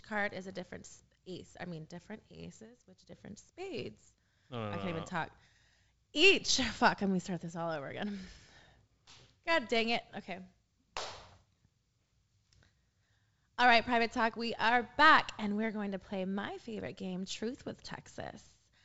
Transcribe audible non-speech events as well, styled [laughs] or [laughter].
card is a different ace. I mean, different aces, which different spades. No, no, I can't no, even talk. Each. [laughs] Fuck, gonna start this all over again. God dang it. Okay. All right, Private Talk, we are back and we're going to play my favorite game, Truth with Texas.